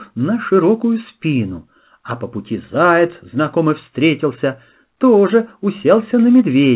на широкую спину, а по пути заяц, знакомый встретился, тоже уселся на медведя.